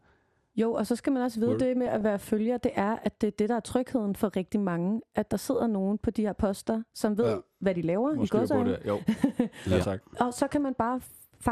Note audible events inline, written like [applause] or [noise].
jo, og så skal man også vide det med at være følger, det er, at det er det, der er trygheden for rigtig mange, at der sidder nogen på de her poster, som ved, ja. hvad de laver Måske i godseøjne. Jo, [laughs] ja, tak. og så kan man bare